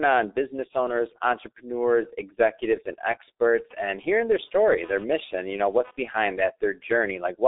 on business owners, entrepreneurs, executives, and experts and hearing their story, their mission, you know, what's behind that, their journey, like